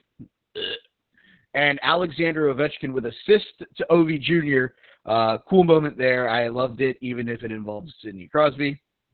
and Alexander Ovechkin with assist to Ovi Jr. Uh, cool moment there. I loved it, even if it involved Sidney Crosby.